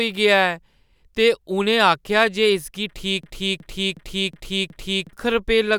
होई गेआ ऐ ते उʼनें आखेआ जे इसगी ठीक लक्ख रपेऽ